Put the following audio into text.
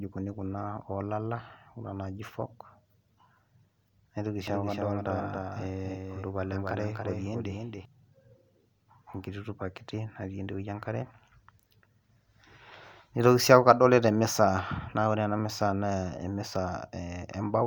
nkijikoni oolalal kuna naaji folk naitoki sii aaku kadolita oltupa lenkare otii ede, olkiti tupa kiti tede wueji lenkare, nitoki sii aaku kadolita emisa naa ore ena misa naa ene baoi